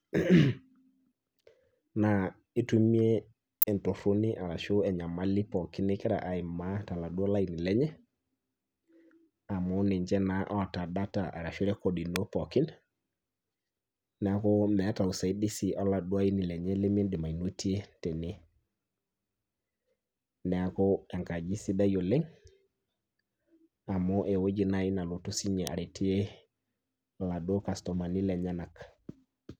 naa itumie entoroni pookin ashu enyamali ning'ira aimaa tolaini lenye amu ninche naa oota data ashu records ino pookin, neeku meeta usaidizi oladuo aini lenye nimindim anotie tene .neeku enkaji sidai oleng' amu eweji naaji nelotu sii ninye aretie oladuo customer ni lenyenak.